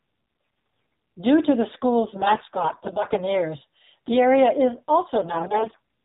Due to the schools' mascot, the Buccaneers, the area is also known as